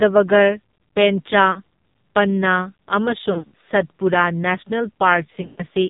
ꯕꯟꯙꯕꯒꯔ, ꯄꯦꯟꯆ, ꯄꯟꯅꯥ ꯑꯃꯁꯨꯡ ꯁꯠꯄꯨꯔꯥ ꯅꯦꯁꯅꯦꯜ ꯄꯥꯔꯛꯁꯤꯡ ꯑꯁꯤ